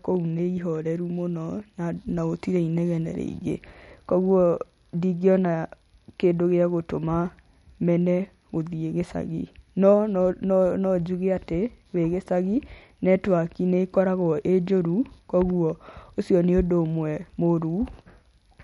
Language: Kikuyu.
kũu nĩ ihoreru mũno na gũtirĩ inegene rĩingĩ. Koguo ndingĩona kĩndũ gĩa gũtũma mene gũthiĩ gĩcagi. No no njuge atĩ wĩ gĩcagi netiwaki nĩ ĩkoragwo ĩĩ njũru, koguo ũcio nĩ ũndũ ũmwe mũru